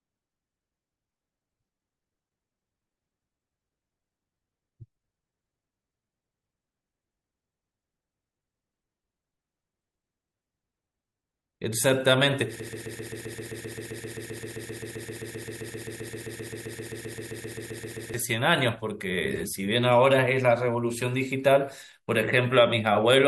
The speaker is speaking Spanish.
Exactamente. 100 años, porque si bien ahora es la revolución digital, por ejemplo, a mis abuelos